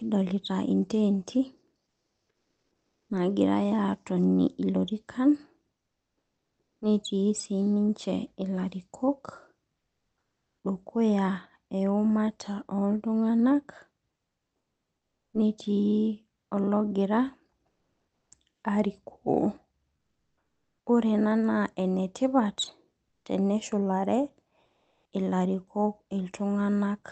kidolita iteenti nagirae aatonie ilorikan netii sinche ilarikok dukuya eumata oo iltunganak netii ologira arikoo. Ore ena naa enetipat teneshulare ilarikok iltunganak